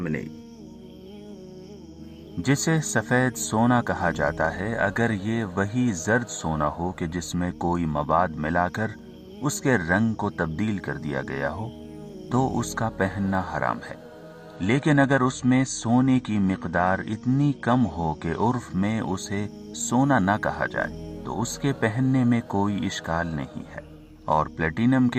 खामने जिसे सफेद सोना कहा जाता है अगर ये वही जर्द सोना हो कि जिसमें कोई मवाद मिलाकर उसके रंग को तब्दील कर दिया गया हो तो उसका पहनना हराम है लेकिन अगर उसमें सोने की मकदार इतनी कम हो कि उर्फ में उसे सोना ना कहा जाए तो उसके पहनने में कोई इश्काल नहीं है और प्लेटिनम